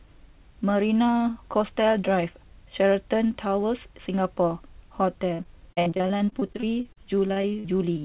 Marina Coastal Drive Sheraton Towers Singapore Hotel and Jalan Puteri Jula Juli